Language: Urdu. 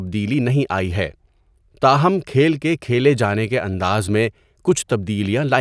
تبدیلی نہیں آئی ہے، تاہم کھیل کے کھیلے جانے کے انداز میں کچھ تبدیلیاں لائی